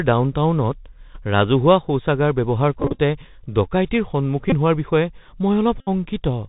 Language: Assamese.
ডাউনটাউনত ৰাজহুৱা শৌচাগাৰ ব্যৱহাৰ কৰোঁতে ডকাইতিৰ সন্মুখীন হোৱাৰ বিষয়ে মই অলপ শংকিত।